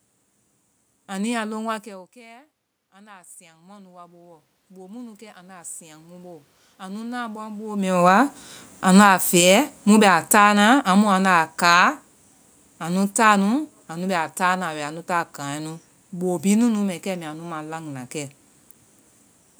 kɛ anua lɔŋ wake o, kɛ anda siaŋ muanu wa boɔ. Bo munu kɛ anda siaŋ mu bo, anu na mua bo mɛ ɔ wa anda fɛ mu bɛ a ta na. Amu anda kaa. Anu taa nu, anu bɛ wɛ a taa na anu ta kaŋɛnu. Bo bi nunu mɛ kɛ mɛ anu malaŋna kɛ.